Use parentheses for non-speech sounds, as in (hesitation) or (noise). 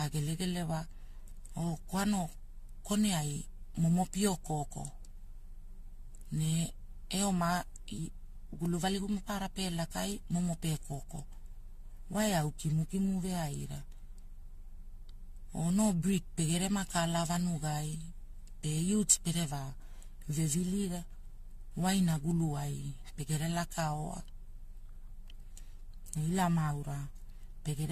gelegele wa, (hesitation) kwana, kone ai, momo pio koko, ne eoma (unintelligible) gulu valigu mapara pe lakai, momo pekoko. Wa eau kimu kimu veaira, oo noo brik pegerema kala vanugai, pe utti pere vaa, vevilira, waina gulwai pegere lakaoa. Ne ila maaura, pegere